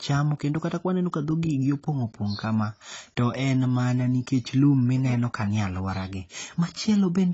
chamo. Kendo kata ka waneno ka dhoki yi gi opong' opong' kama to en mana nikech lum nineno ka nie aluora gi. Machielo bende